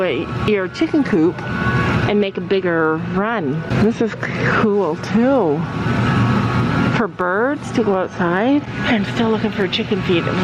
your chicken coop and make a bigger run. This is cool too. For birds to go outside. I'm still looking for chicken feed